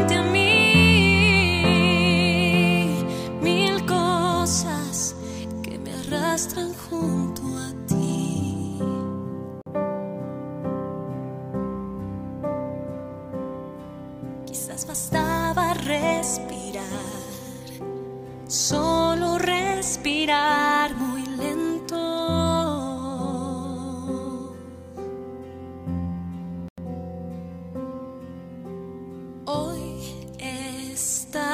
junto a ti. Quizás bastaba respirar, solo respirar.